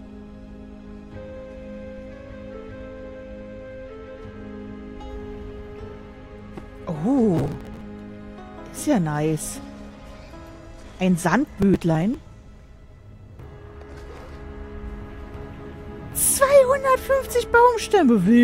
Oh. Ist ja nice. Ein Sandbötlein. 250 Baumstämme.